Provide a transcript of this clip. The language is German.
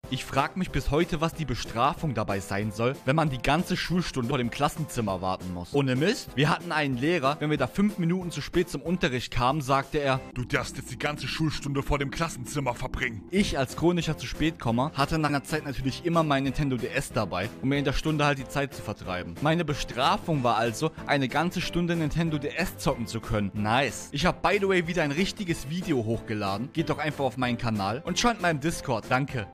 Ich frage mich bis heute, was die Bestrafung dabei sein soll, wenn man die ganze Schulstunde vor dem Klassenzimmer warten muss. Ohne Mist, wir hatten einen Lehrer, wenn wir da fünf Minuten zu spät zum Unterricht kamen, sagte er, du darfst jetzt die ganze Schulstunde vor dem Klassenzimmer verbringen. Ich als chronischer zu spät komme, hatte nach einer Zeit natürlich immer mein Nintendo DS dabei, um mir in der Stunde halt die Zeit zu vertreiben. Meine Bestrafung war also, eine ganze Stunde Nintendo DS zocken zu können. Nice. Ich habe by the way wieder ein richtiges Video hochgeladen. Geht doch einfach auf meinen Kanal und schaut meinem Discord. Danke.